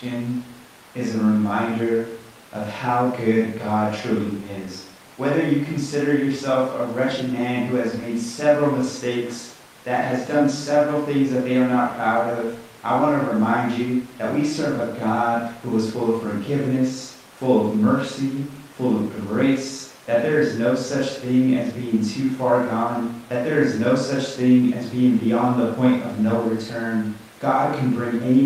is a reminder of how good God truly is. Whether you consider yourself a wretched man who has made several mistakes, that has done several things that they are not proud of, I want to remind you that we serve a God who is full of forgiveness, full of mercy, full of grace, that there is no such thing as being too far gone, that there is no such thing as being beyond the point of no return. God can bring anybody